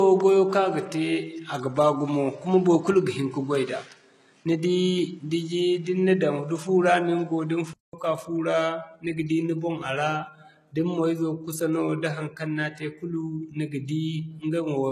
gwayo kaŋ a ga te a ga baa gumo kuma baikulu ga hin ka goy da. Ni di da ni na daŋ da fu ra no ni go da ni furo ka'ka fuwo ra ni ga di ni boŋ a ra, da ni mo izo kusa no da haŋkaŋ no a te kulu, ni ga di ɲga mo